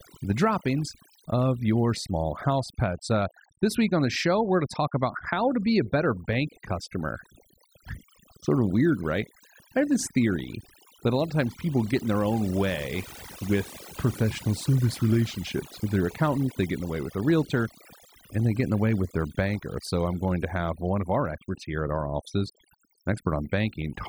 the droppings of your small house pets. Uh, this week on the show, we're going to talk about how to be a better bank customer. sort of weird, right? I have this theory that a lot of times people get in their own way with professional service relationships with their accountant, they get in the way with a realtor, and they get in the way with their banker. So I'm going to have one of our experts here at our offices an expert on banking,